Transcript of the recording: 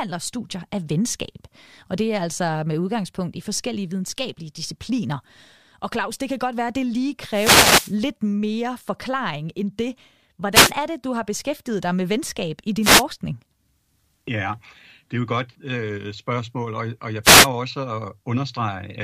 studier af venskab. Og det er altså med udgangspunkt i forskellige videnskabelige discipliner. Og Claus, det kan godt være, at det lige kræver lidt mere forklaring end det. Hvordan er det, du har beskæftiget dig med venskab i din forskning? Ja, det er jo et godt øh, spørgsmål, og, og jeg plejer også at understrege,